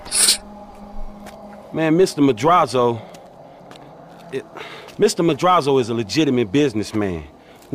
Man, Mr. Madrazo, it, Mr. Madrazo is a legitimate businessman